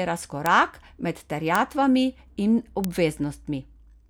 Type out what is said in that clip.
je razkorak med terjatvami in obveznostmi?